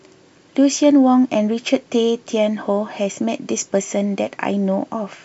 Lucien Wang and Richard Tay Tian Hoe has met this person that I know of